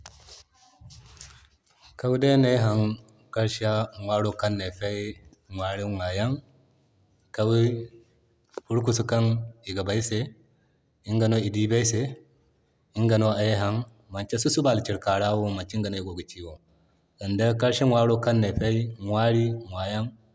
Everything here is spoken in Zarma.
Kawi day no ay haŋ ka sha ŋwaro kannay fay ŋwari ŋwayan. Kawo furkusu kaŋ i gab ay se ŋga no i diibi ay se ŋga no ay han. Manti susuba alkikara wo no aygogi ci wo, sanday kaki ŋwaro kan nay fay ŋwari ŋwayanŋ